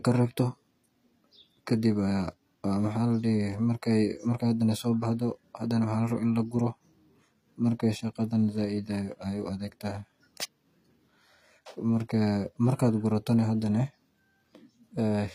ka reebto kadib marki laaguro lacag ayeey